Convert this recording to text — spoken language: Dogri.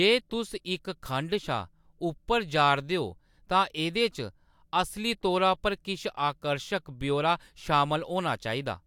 जे तुस इक खंड शा उप्पर जा’रदे ओ तां एह्‌‌‌दे च असली तौरा पर किश आकर्शक ब्यौरा शामल होना चाहिदा